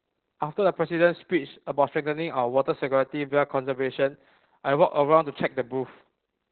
after the President's speech about strengthening our water security via conservation I walked around to check the booths